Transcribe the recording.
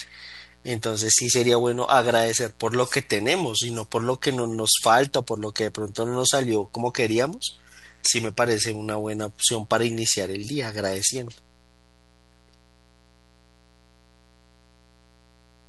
Entonces sí sería bueno agradecer por lo que tenemos y no por lo que no nos falta, por lo que de pronto no nos salió como queríamos. Sí me parece una buena opción para iniciar el día agradeciendo.